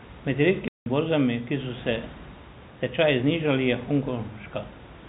Med redkimi borzami, kjer so se tečaji znižali, je hongkonška.